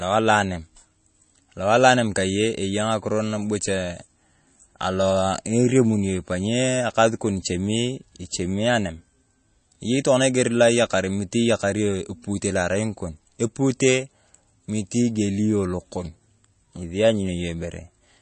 alowae alo anam. Alowae alo anam kaye, eyaa ng’akiro nn anam bocha alowae nu iriamuni yong ipany ekasi kon ichemi anam. Eyei tokona eger lo eyakar, mitii eyakar yong epute lo arai ng’ikon. Epute mitii egilei yong lokon, ng'esi iyanyuna yong ibere.